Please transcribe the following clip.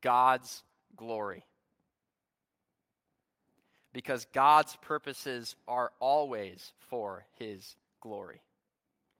God's glory because God's purposes are always for his glory.